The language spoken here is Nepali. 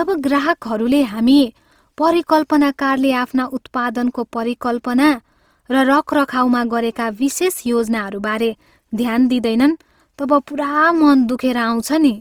जब ग्राहकहरूले हामी परिकल्पनाकारले आफ्ना उत्पादनको परिकल्पना र रखरखाउमा गरेका विशेष योजनाबारे ध्यान दिँदैनन् तब पुरा मन दुखेर आउँछ नि।